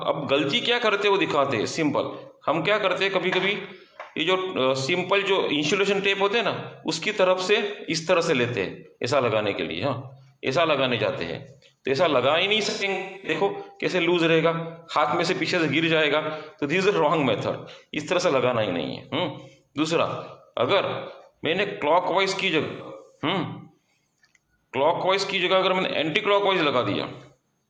अब गलती क्या करते वो दिखाते हैं सिंपल हम क्या करते हैं कभी कभी ये जो सिंपल जो इंसुलेशन टेप होते हैं ना उसकी तरफ से इस तरह से लेते हैं ऐसा लगाने के लिए हाँ ऐसा लगाने जाते हैं तो ऐसा लगा ही नहीं सकेंगे देखो कैसे लूज रहेगा हाथ में से पीछे से गिर जाएगा तो दिस इज रॉन्ग मेथड इस तरह से लगाना ही नहीं है हुँ? हम्म. दूसरा अगर मैंने क्लॉकवाइज की जगह हम्म क्लॉकवाइज की जगह अगर मैंने एंटी क्लॉकवाइज लगा दिया